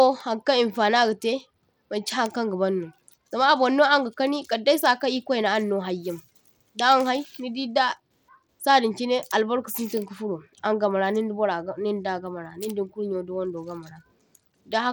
wo hankaŋ infani aga te manchi hankaŋ ga banno zama aboŋ no anga kani kaddai sakaŋ irkwai na anno hayyaŋ, da’an hai nidi da sadiŋ chine albarka sintiŋ ka furo an gama ra niŋ da bara niŋ da gama ra, niŋ daniŋ kurnyo da wando gama ra daŋ